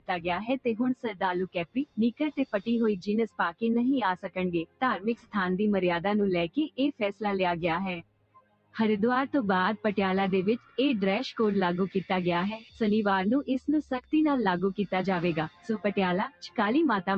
ਦਿੱਤਾ ਗਿਆ ਹੈ ਤੇ ਹੁਣ ਸਰਦਾਲੂ ਕੈਪਰੀ ਨੀਕਰ ਤੇ ਪਟੀ ਹੋਈ ਜੀਨਸ ਪਾ ਕੇ ਨਹੀਂ ਆ ਸਕਣਗੇ ਧਾਰਮਿਕ ਸਥਾਨ ਦੀ ਮਰਿਆਦਾ ਨੂੰ ਲੈ ਕੇ ਇਹ ਫੈਸਲਾ ਲਿਆ ਗਿਆ ਹੈ ਹਰਿਦੁਆਰ ਤੋਂ ਬਾਅਦ ਪਟਿਆਲਾ ਦੇ ਵਿੱਚ ਇਹ ਡਰੈਸ਼ ਕੋਡ ਲਾਗੂ ਕੀਤਾ ਗਿਆ ਹੈ ਸ਼ਨੀਵਾਰ ਨੂੰ ਇਸ ਨੂੰ ਸਖਤੀ ਨਾਲ ਲਾਗੂ ਕੀਤਾ ਜਾਵੇਗਾ ਸੋ ਪਟਿਆਲਾ ਚ ਕਾਲੀ ਮਾਤਾ